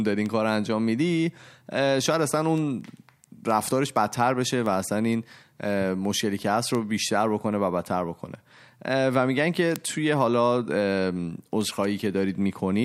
داری این کار انجام میدی شاید اصلا اون رفتارش بدتر بشه و اصلا این مشکلی که هست رو بیشتر بکنه و بدتر بکنه و میگن که توی حالا عذرخواهی که دارید میکنید